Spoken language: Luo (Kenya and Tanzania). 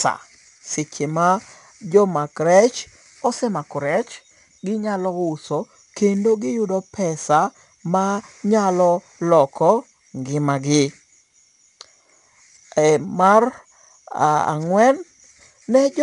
seche ma jomak rech osemako rech ginyalo uso kendo giyudo pesa manyalo loko ngima gi. Mar ang'wen, ne